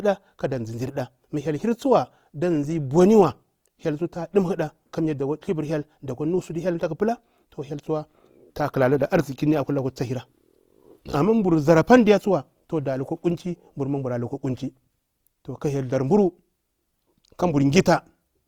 kada nzinzirda mah hyel hir tsuwa dah nzinzir bwaniwa hyel tsuwa tunta ɗimɦada kamyar dakwa thlivi hyel dakwa nu suti hamthlaku pala toh hyel tsuwa tsah kalada arzikini akwa laktu ta hira. amah ma nbur zar apandiya tsuwa dimha da kamyar dakwa thlivir hyel da kwa nu sutu hyelthaku pula hyel tsuwa ta khalalada mah mda palari tsa ghafaya ili yinni atu ga paktuɗa kada zinzir ɗa, mu hyel kha yir tsuwa da zinzi bwani wa hyel tsu ta dimhe ɗa kamya dakwa thivir hyel da kwa nu sutu hyel thaku pila ta hira mah mbur ziri apan tsu diya to da lukwa kunci mbur a lukwa kunci, to ka hyel thar mburu ka mbur ghita